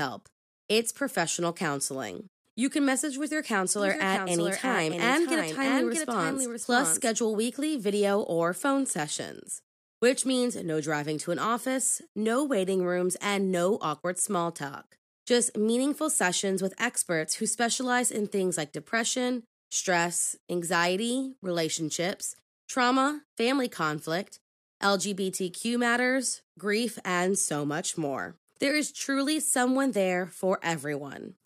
help, it's professional counseling. You can message with your counselor at any time and get a timely response, plus schedule weekly video or phone sessions. Which means no driving to an office, no waiting rooms, and no awkward small talk. Just meaningful sessions with experts who specialize in things like depression, stress, anxiety, relationships, trauma, family conflict, LGBTQ matters, grief, and so much more. There is truly someone there for everyone.